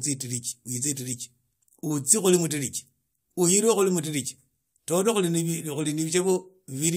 idiriji utsie khuli mudiriji uhulwe khuli mudiriji toto lhuli na bishebo bibili